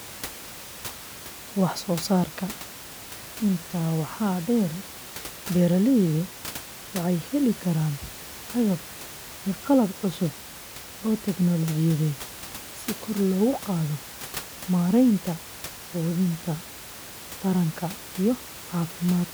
wax sosarka inta waxa dher beraleydhu waxey helikaran aagab cusub Oo technology si kor logu qadho marenta qudhinta taranka iyo cafimadka